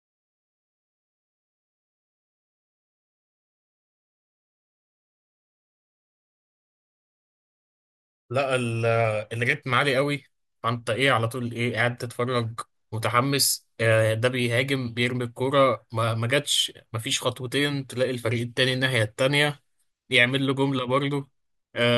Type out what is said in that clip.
لا ال- الريتم عالي قوي فانت ايه على طول ايه قاعد تتفرج متحمس آه، ده بيهاجم بيرمي الكورة ما ما جاتش ما فيش خطوتين تلاقي الفريق التاني الناحية التانية يعمل له جملة برضه آه